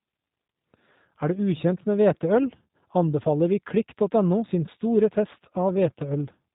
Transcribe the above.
Er du ukjent med hveteøl , anbefaler vi klikk.no sin store test av hveteøl.